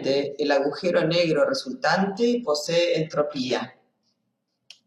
el agujero negro resultante posee entropía.